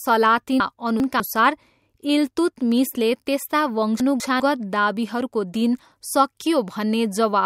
सलातिनका अनुसार, इल्तुतमिसले त्यस्ता वंशानुगत दावीहरूको दिन सकियो भन्ने जवाफ